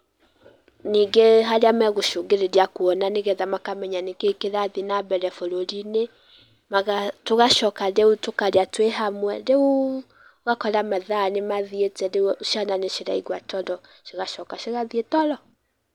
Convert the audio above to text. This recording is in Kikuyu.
Ningĩ harĩa megũcũngĩrĩria kuona nĩgetha makamenya nĩkĩĩ kĩrathiĩ nambere bũrũri-inĩ. Tũgacoka rĩu tũkarĩa twĩ hamwe, rĩu ũgakora mathaa nĩ mathiĩte rĩu cina nĩ ciraigua toro cigacoka cigathiĩ toro.